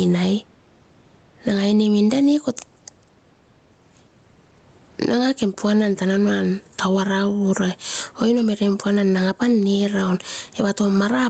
min. Nanga ainem neko nangako eran puanan eran tauara purai, oinom eren puan nanga apan neraun eva, tom nanga mara